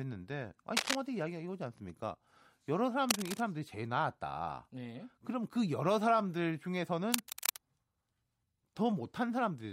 됐는데 아니 청와대 이야기가 이거지 않습니까? 여러 사람 중에 이 사람들이 제일 나았다. 예. 그럼 그 여러 사람들 중에서는 더 못한 사람들이라는